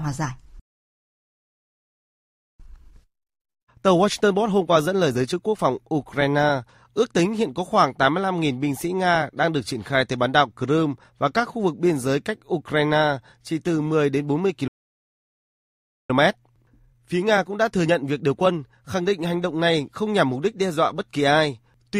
hòa giải. Tờ Washington Post hôm qua dẫn lời giới chức quốc phòng Ukraine ước tính hiện có khoảng 85.000 binh sĩ Nga đang được triển khai tới bán đảo Crimea và các khu vực biên giới cách Ukraine chỉ từ 10 đến 40 km. Phía Nga cũng đã thừa nhận việc điều quân, khẳng định hành động này không nhằm mục đích đe dọa bất kỳ ai, tuy